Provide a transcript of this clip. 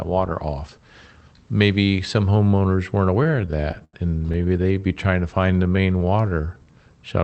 water off. Maybe some homeowners weren't aware of that, and maybe they'd be trying to find the main water shut